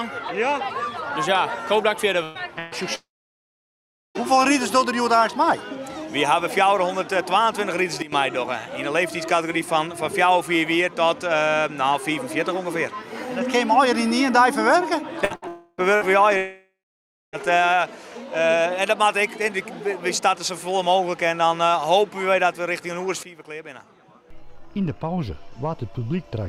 Ja. Dus ja, ik hoop dat ik verder ben. Hey, succes. Hoeveel rieders doet er jou daar mij? We hebben 122 rieders die mij doen. In een leeftijdscategorie van, van 4 4 weer tot uh, nou, 45 ongeveer. Dat kan je al in en verwerken? Ja, verwerken we al je dat, eh, en dat maakt ik. En we starten zo vol mogelijk en dan eh, hopen we dat we richting een uur 4 binnen. In de pauze wordt het publiek tracteren